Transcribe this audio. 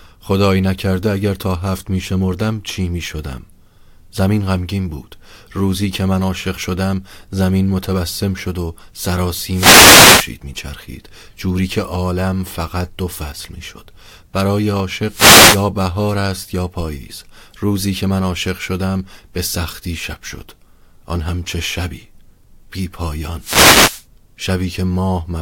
خدایی نکرده اگر تا هفت می شمردم چی می شدم زمین غمگین بود روزی که من عاشق شدم زمین متبسم شد و سراسیمه دور خورشید میچرخید جوری که عالم فقط دو فصل میشد برای عاشق یا بهار است یا پاییز روزی که من عاشق شدم به سختی شب شد آن هم چه شبی بی پایان شبی که ماه